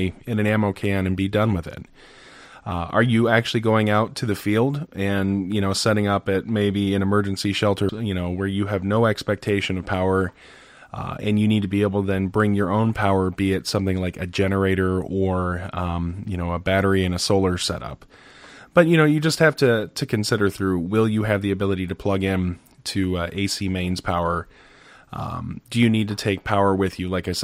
in an ammo can and be done with it. Uh, are you actually going out to the field and you know setting up at maybe an emergency shelter you know, where you have no expectation of power? Uh, and you need to be able to then bring your own power, be it something like a generator or um, you know a battery and a solar setup. But you know you just have to to consider through: will you have the ability to plug in to uh, AC mains power? Um, do you need to take power with you, like I